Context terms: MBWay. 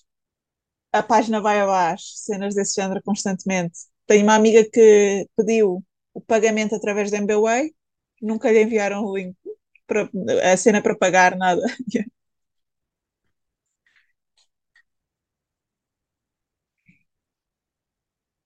a página vai abaixo, cenas desse género constantemente. Tenho uma amiga que pediu o pagamento através da MBWay, nunca lhe enviaram o link, para, a cena para pagar, nada.